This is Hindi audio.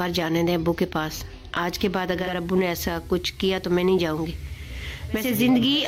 बार जाने दें अबू के पास आज के बाद अगर अबू ने ऐसा कुछ किया तो मैं नहीं जाऊँगी वैसे ज़िंदगी